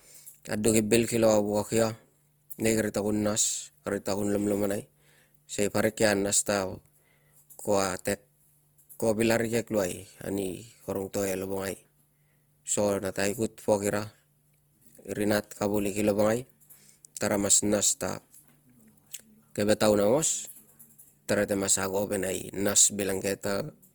A duk i bil kilo vuak va nei kari nas na kari lomlomonai sei parik kia vassta ko atek or ko vill arikek luai ani karung to e lovongai. So nate akut pok ina ri nat a kavulik ilovongai ta ra mas nas ta keve taun aungas tara tara te mas ngo vei na bilang ge ta